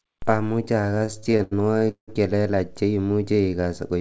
amuche agas tienwogik chelelach che imuje igas